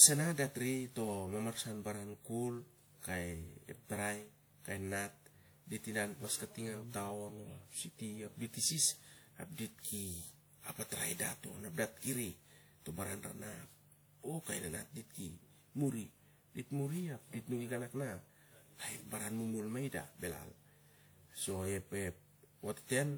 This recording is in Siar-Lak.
Misana dat re to mamarsan baran kol, ep tarai, kai nanat dit inan pas kating on ep taon, ep siti ap dit isis ap dit ki apatarai dat oningan to baran. Lar na, o, kai nanat dit ki muri, dit muri ap dit nuki kanak na, ai ep baran momol ma uda, belal. So ep wateten